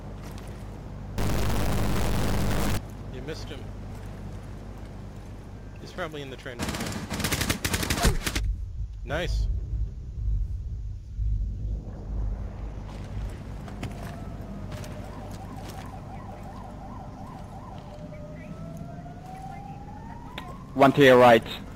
You missed him. He's probably in the train. Nice. One to your right.